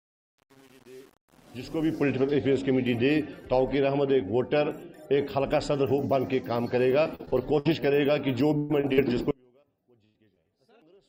भी working committee दे जिसको भी पोलिटिकल अफेयर्स कमेटी दे ताउकिर अहमद एक वोटर एक हल्का सदर हो बन के काम करेगा और कोशिश करेगा कि जो भी मैंडेट जिसको